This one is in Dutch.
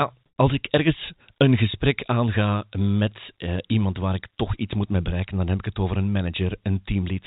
als ik ergens een gesprek aanga met eh, iemand waar ik toch iets moet mee bereiken, dan heb ik het over een manager, een teamlead,